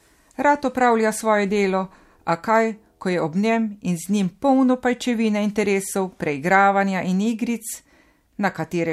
Rad opravlja svoje delo, a kaj ko je ob njem in z njim polno pajčevine interesov, preigravanja in igric, na katere